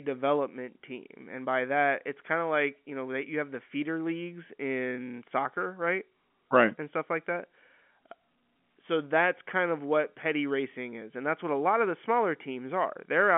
development team. And by that, it's kind of like, you know, that you have the feeder leagues in soccer, right? Right. And stuff like that. So that's kind of what petty racing is. And that's what a lot of the smaller teams are. They're